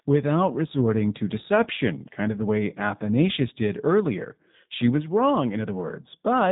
without resorting to deception, kind of the way Athanasius did earlier. She was wrong, in other words, but